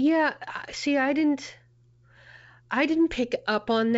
Yeah, see I didn't I didn't pick up on